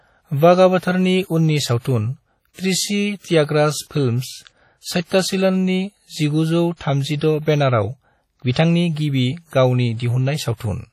बागावथरनि उननि सावथुन त्रिची त्यागराज फिल्म्स, सत्यशीलननि (1936) बेनाराव बिथांनि गिबि गावनि दिहुन्नाय सावथुन।